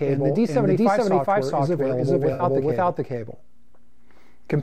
cable and the D75 software is available without the cable.